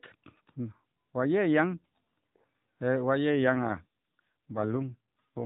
wa'ye' yan wa'ye yan a' b'alum